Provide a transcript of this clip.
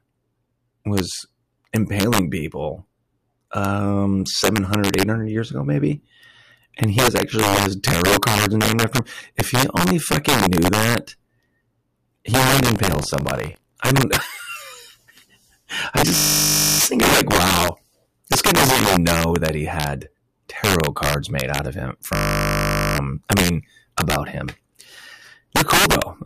was impaling people um 700 800 years ago maybe and he has actually he has tarot cards named after him if he only fucking knew that he might impale somebody i don't I just think of like, wow, this guy doesn't even know that he had tarot cards made out of him from, I mean, about him. They're cool though.